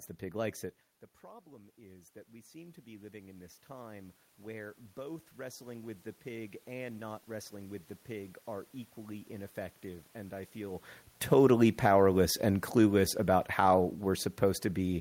the pig likes it. The problem is that we seem to be living in this time where both wrestling with the pig and not wrestling with the pig are equally ineffective. And I feel totally powerless and clueless about how we're supposed to be